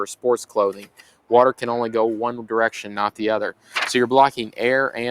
sports clothing, Water can only go one direction, not the other. So you're blocking air and